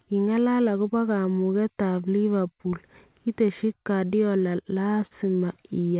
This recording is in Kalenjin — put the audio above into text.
Kingalal akobo kamugetab Liverpool, kitesyi Guardiola "Laasima iyaan"